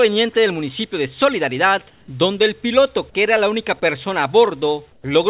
proveniente del municipio de Solidaridad, donde el piloto, que era la única persona a bordo, logró